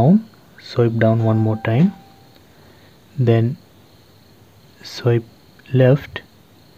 down swipe down one more time then swipe left